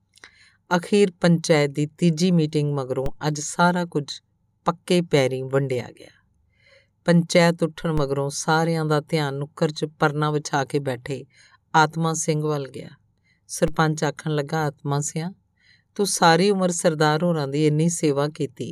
ਅਖੀਰ ਪੰਚਾਇਤ ਦੀ ਤੀਜੀ ਮੀਟਿੰਗ ਮਗਰੋਂ ਅੱਜ ਸਾਰਾ ਕੁਝ ਪੱਕੇ ਪੈਰੀ ਵੰਡਿਆ ਗਿਆ ਪੰਚਾਇਤ ਉੱਠਣ ਮਗਰੋਂ ਸਾਰਿਆਂ ਦਾ ਧਿਆਨ ਨੁੱਕਰ 'ਚ ਪਰਨਾ ਵਿਛਾ ਕੇ ਬੈਠੇ ਆਤਮਾ ਸਿੰਘ ਵੱਲ ਗਿਆ ਸਰਪੰਚ ਆਖਣ ਲੱਗਾ ਆਤਮਾ ਸਿਆ ਤੂੰ ਸਾਰੀ ਉਮਰ ਸਰਦਾਰ ਹੋਰਾਂ ਦੀ ਇੰਨੀ ਸੇਵਾ ਕੀਤੀ